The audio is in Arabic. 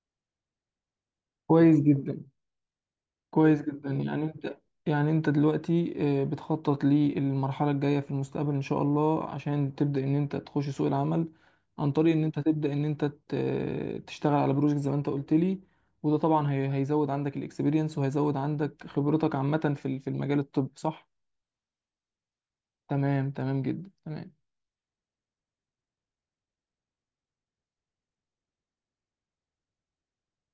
كويس جدا كويس جدا يعني انت يعني انت دلوقتي آه، بتخطط للمرحلة الجاية في المستقبل ان شاء الله عشان تبدأ ان انت تخش سوق العمل عن طريق ان انت تبدأ ان انت ت- تشتغل على بروجكت زي ما انت قلت لي وده طبعا هي- هيزود عندك الاكسبيرينس وهيزود عندك خبرتك عامة في ال- في المجال الطبي صح؟ تمام تمام جدا تمام